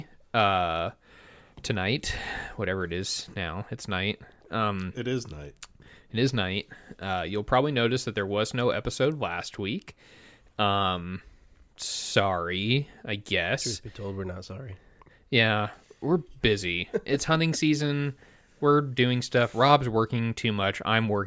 Uh, tonight, whatever it is now, it's night. Um, it is night. It is night. Uh, you'll probably notice that there was no episode last week. Um, sorry, I guess. Truth be told, we're not sorry. Yeah, we're busy. it's hunting season. We're doing stuff. Rob's working too much. I'm working